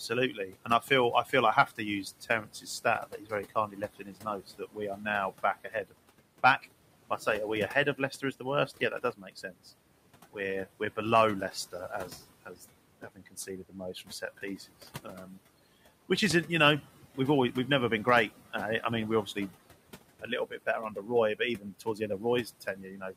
absolutely. And I feel I feel I have to use Terence's stat that he's very kindly left in his notes that we are now back ahead. Back, I say, are we ahead of Leicester as the worst? Yeah, that does make sense. We're we're below Leicester as as having conceded the most from set pieces, um, which isn't you know we've always we've never been great. I mean, we obviously a little bit better under Roy, but even towards the end of Roy's tenure, you know, fucking